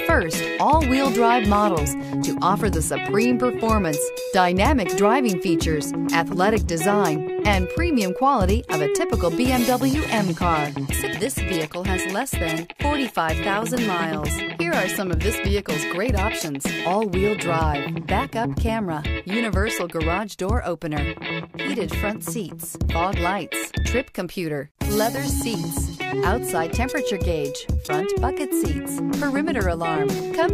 first all-wheel drive models to offer the supreme performance, dynamic driving features, athletic design, and premium quality of a typical BMW M car. This vehicle has less than 45,000 miles. Here are some of this vehicle's great options. All-wheel drive, backup camera, universal garage door opener, heated front seats, fog lights, trip computer, leather seats, outside temperature gauge, front bucket seats, perimeter alarm. Come